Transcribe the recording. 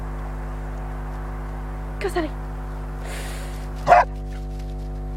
Go, Sally.